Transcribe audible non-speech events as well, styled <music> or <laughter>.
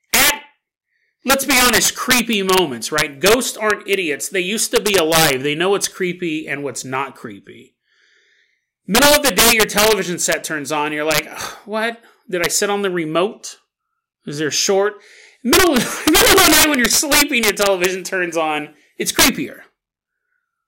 At let's be honest, creepy moments, right? Ghosts aren't idiots. They used to be alive. They know what's creepy and what's not creepy. Middle of the day, your television set turns on. You're like, what? Did I sit on the remote? Is there short? Middle of, <laughs> the, middle of the night when you're sleeping, your television turns on. It's creepier.